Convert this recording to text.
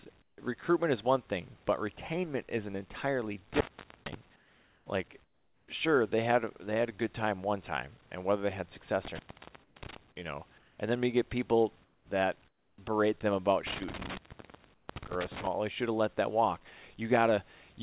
recruitment is one thing, but retainment is an entirely thing. Like, sure, they had they had a good time one time, and whether they had success you know. And then we get people that berate them about small. They should have let that walk. You gotta you